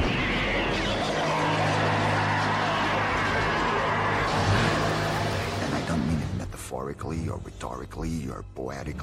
metaphorically or rhetorically or poetically